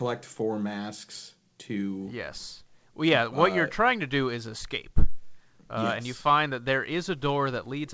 collect four masks to yes well yeah what you're uh, trying to do is escape uh, yes. and you find that there is a door that leads